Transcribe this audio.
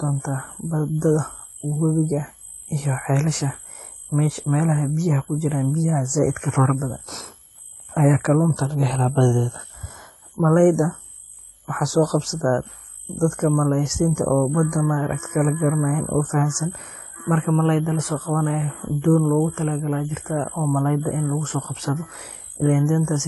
lodonta badaa, wawiga iyo celasha, melaxa biyaxa kujiraan, biyaxa zaidka farabadan, aya kalunta lagahela badidedha, malayda waxa sogabsata, dadka maleysinta oo bedaa maarakt kala garanayan oo faxansan, marka malayda lasogawanayo, doon lagutalagalee aya jirta oo malayda in lagusogabsado, ilen dontaseydow